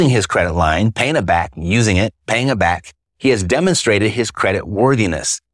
his credit line, paying it back, using it, paying it back, he has demonstrated his credit worthiness.